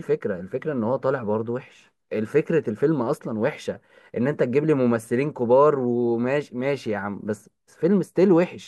الفكرة الفكرة ان هو طالع برضه وحش الفكرة الفيلم اصلا وحشة ان انت تجيب لي ممثلين كبار وماشي ماشي يا عم بس فيلم ستيل وحش